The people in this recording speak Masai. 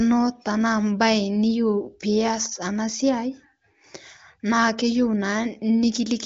tanaa mbai niyeu pias ana siai naa keyeu naa nikilikini